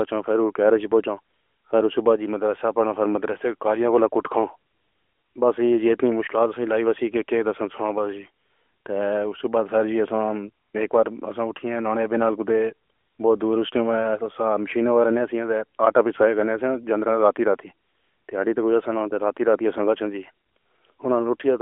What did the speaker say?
گچھاں۔ پھر اُڑ کہڑی چ پہنچا۔ پھر اُس وقت بعد جی مدرسہ پڑھنا، پھر مدرسے کالیاں کولا کٹخاں بس جی اتنی مشکلاں سی لائف اسیں کے کہہ دسّن سوآں۔ بس جی تے اُس وقت پھر زندگی اک بار اسیں اُٹھیے نانے بنا کُتے بہت دُور اُس ٹائم اَیس مشین رینے سی آتا پِسایا کرنے جنڈراں راتی راتی تے اڑھی تے کوئی اَیسے راتی راتی اَیسے گچھ جی ہُن اَنل اُٹھیا تے